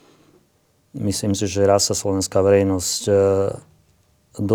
myslím si, že raz sa slovenská verejnosť eh,